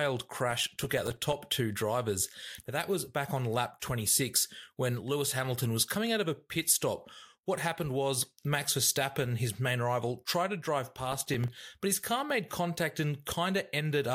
crash took out the top two drivers. Now, that was back on lap 26 when Lewis Hamilton was coming out of a pit stop what happened was Max Verstappen, his main rival, tried to drive past him, but his car made contact and kinda ended